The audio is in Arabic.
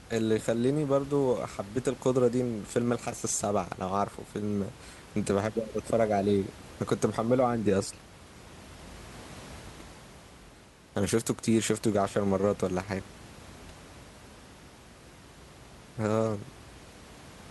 اللي يخليني برضو حبيت القدرة دي إن فيلم الحاسة السابعة لو عارفه فيلم كنت بحب أقعد أتفرج عليه أنا كنت محمله عندي أصلا أنا شفته كتير شفته يجي عشر مرات ولا حاجة آه